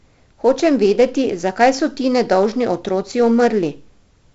Hočem vedeti, zakaj so ti nedolžni otroci umrli?